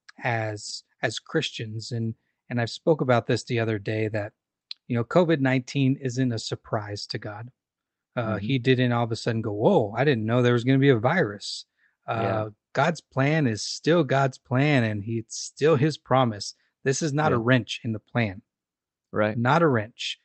as as Christians and and I've spoke about this the other day that you know COVID nineteen isn't a surprise to God. Uh, mm-hmm. He didn't all of a sudden go, "Whoa, I didn't know there was going to be a virus." Uh, yeah. God's plan is still God's plan and he, it's still his promise. This is not yeah. a wrench in the plan. Right. Not a wrench.